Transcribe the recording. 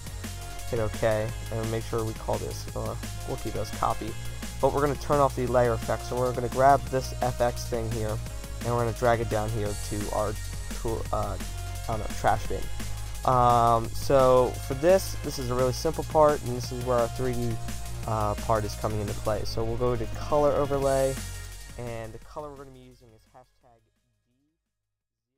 hit OK and make sure we call this uh, we'll keep this copy but we're going to turn off the layer effects, so we're going to grab this FX thing here and we're going to drag it down here to our tool, uh, on a trash bin. Um, so for this, this is a really simple part, and this is where our 3D uh, part is coming into play. So we'll go to color overlay, and the color we're going to be using is hashtag